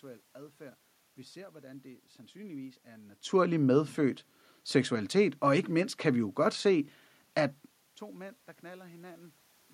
adfærd. Vi ser, hvordan det sandsynligvis er en naturlig medfødt seksualitet, og ikke mindst kan vi jo godt se, at to mænd, der knaller hinanden